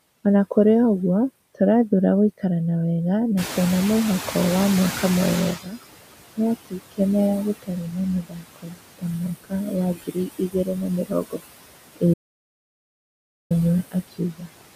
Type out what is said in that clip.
Ona kũrĩouguo, tũrathura gũikara na wega na twĩna mwĩhoko wa mwaka mwegega no ti kĩmera gĩtari na mĩthako ta mwaka wa ngiri igĩrĩ na mĩrongo Mũnywa akiuga.